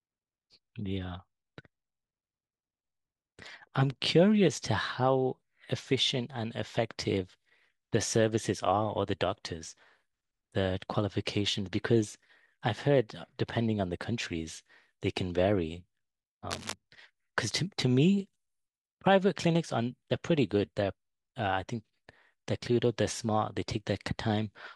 yeah. I'm curious to how efficient and effective the services are or the doctors, the qualifications, because I've heard, uh, depending on the countries, they can vary. Um, Because to, to me, private clinics are they're pretty good. They're uh, I think they're clued up, they're smart, they take their time.